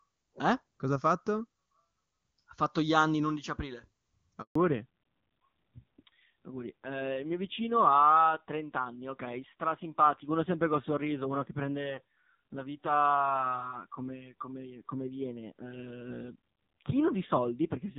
Eh? Cosa ha fatto? Ha fatto gli anni l'11 aprile. Auguri. Auguri. Uh, il mio vicino ha 30 anni, ok, strasimpatico, uno sempre col sorriso, uno che prende la vita come, come, come viene. Uh, chino di soldi, perché